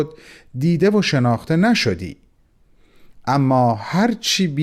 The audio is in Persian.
دیده و شناخته نشدی اما هرچی